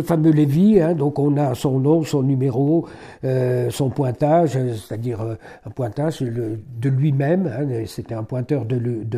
fameux Lévy, hein, donc on a son nom, son numéro, euh, son pointage, euh, c'est-à-dire un pointage de lui-même. Hein, c'était un pointeur